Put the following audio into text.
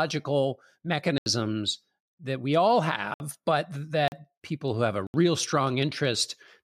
psychological mechanisms that we all have, but that people who have a real strong interest